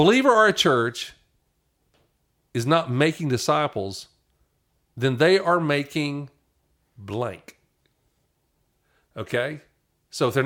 believer or a church is not making disciples, then they are making blank. Okay? So if they're